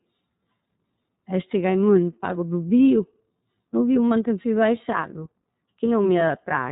esti ca a immoi pagu du biu. No biu mancu a infibai s'agu chi no mi ada a prasci